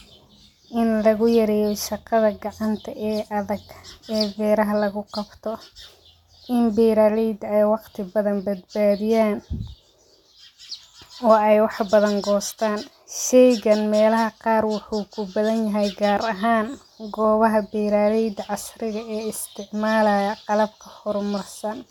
in lagu yareyo shaqaada gacanta ee adag beeraha lagu qabto in beera leyda waqti badan bad badiyan waxee wax badan hostan sheygan meelaha qaar wuxuu kubadan yahay gobaha beera leyda casriga ee istimalaya qalab hormarsan.